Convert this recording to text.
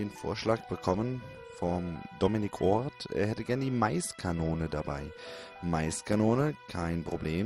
den Vorschlag bekommen vom Dominik Ort, er hätte gerne die Maiskanone dabei. Maiskanone, kein Problem,